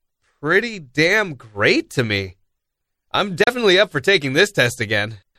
pretty damn great to me. I'm definitely up for taking this test again.